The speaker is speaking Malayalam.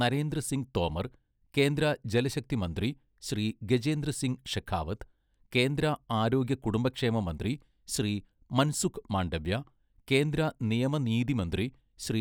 നരേന്ദ്ര സിങ് തോമർ, കേന്ദ്ര ജലശക്തി മന്ത്രി ശ്രീ ഗജേന്ദ്ര സിങ് ഷെഖാവത്ത്, കേന്ദ്ര ആരോഗ്യ കുടുംബക്ഷേമ മന്ത്രി ശ്രീ മൻസുഖ് മാണ്ഡവ്യ, കേന്ദ്ര നിയമ നീതി മന്ത്രി ശ്രീ